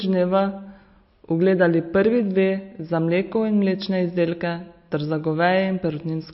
dneva ugledali prvi dve, za mleko in mlečne izdelke ter za goveje in perutninsko